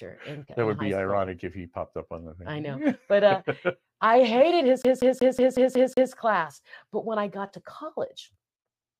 In, that would be ironic if he popped up on the thing. I know. But uh, I hated his class. But when I got to college,